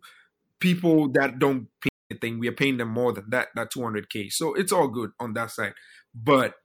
people that don't play anything. We are paying them more than that that 200k. So it's all good on that side. But